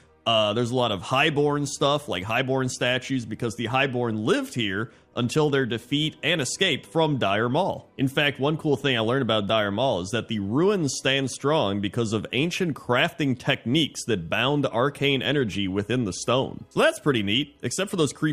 Uh, there's a lot of Highborn stuff, like Highborn statues, because the Highborn lived here until their defeat and escape from Dire Maul. In fact, one cool thing I learned about Dire Maul is that the ruins stand strong because of ancient crafting techniques that bound arcane energy within the stone. So that's pretty neat, except for those creepy